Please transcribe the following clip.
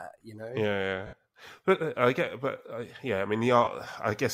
You know? Yeah, yeah. But uh, I get, but uh, yeah, I mean the art. I guess